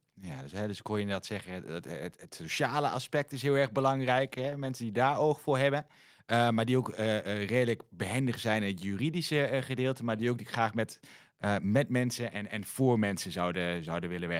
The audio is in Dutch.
Ja, dus, hè, dus kon je inderdaad zeggen, het, het, sociale aspect is heel erg belangrijk. Hè? Mensen die daar oog voor hebben. maar die ook redelijk behendig zijn in het juridische gedeelte. Maar die ook die graag met eh, met mensen en, en voor mensen zouden, zouden willen